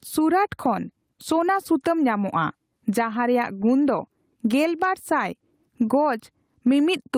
ᱥᱩᱨᱟᱹᱴ ᱠᱷᱚᱱ ᱥᱳᱱᱟ ᱥᱩᱛᱟᱹᱢ ᱧᱟᱢᱚᱜᱼᱟ ᱡᱟᱹᱦᱟ ᱨᱮᱭᱟᱜ ᱜᱩᱱ ᱫᱚ ᱜᱮᱞᱵᱟᱨ ᱥᱟᱭ ᱜᱚᱡ ᱢᱤᱼᱢᱤᱫ